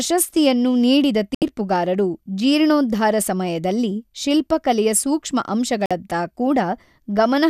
ಪ್ರಶಸ್ತಿಯನ್ನು ನೀಡಿದ ತೀರ್ಪುಗಾರರು ಜೀರ್ಣೋದ್ಧಾರ ಸಮಯದಲ್ಲಿ ಶಿಲ್ಪಕಲೆಯ ಸೂಕ್ಷ್ಮ ಅಂಶಗಳತ್ತ ಕೂಡಾ